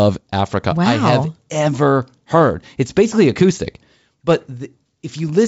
of Africa wow. I have ever heard. It's basically acoustic, but if you